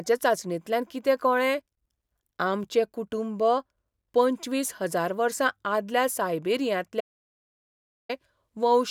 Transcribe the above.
चांचणेंतल्यान कितें कळ्ळें? आमचें कुटूंब पंचवीस हजार वर्सां आदल्या सायबेरियांतल्या वंशज